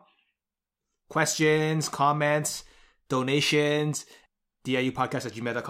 Questions, comments, donations, diupodcast at gmail.com.